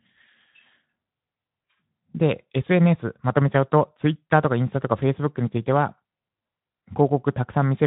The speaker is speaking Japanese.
で、SNS まとめちゃうと、Twitter とかインスタとか Facebook については、広告たくさん見せ